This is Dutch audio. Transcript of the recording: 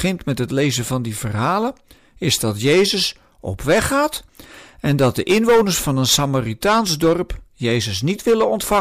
begint met het lezen van die verhalen, is dat Jezus op weg gaat en dat de inwoners van een Samaritaans dorp Jezus niet willen ontvangen,